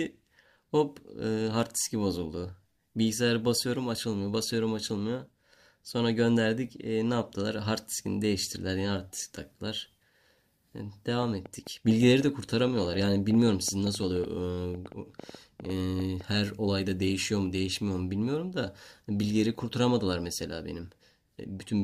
Hop e, hard diski bozuldu. Bilgisayarı basıyorum açılmıyor. Basıyorum açılmıyor. Sonra gönderdik. E, ne yaptılar? Hard diskini değiştirdiler. Yeni hard disk taktılar. Yani devam ettik. Bilgileri de kurtaramıyorlar. Yani bilmiyorum sizin nasıl oluyor. Ee, e, her olayda değişiyor mu, değişmiyor mu bilmiyorum da bilgileri kurtaramadılar mesela benim. E, Bütün